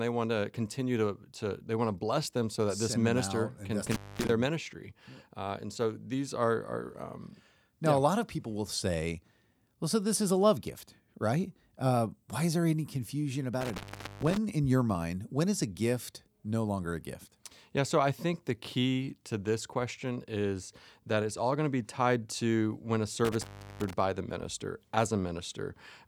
they want to continue to, to they want to bless them so that this minister can their ministry. Uh, and so these are. are um, now, yeah. a lot of people will say, well, so this is a love gift right? Uh, why is there any confusion about when, in your mind, when is a gift no longer a gift? Yeah, so I think the key to this question is that it's all going to be tied to when a service by the minister, as a minister.